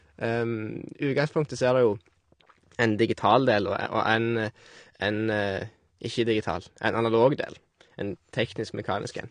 Utgangspunktet så er der jo en digital del og e og en en ikke-digital, en analog del, en teknisk-mekanisk en.